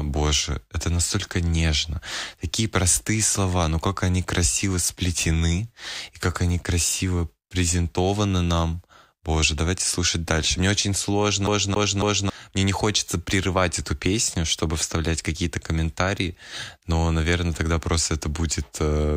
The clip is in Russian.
боже, это настолько нежно. Такие простые слова, но ну, как они красиво сплетены, и как они красиво презентованы нам. Боже, давайте слушать дальше. Мне очень сложно, мне не хочется прерывать эту песню, чтобы вставлять какие-то комментарии, но, наверное, тогда просто это будет э,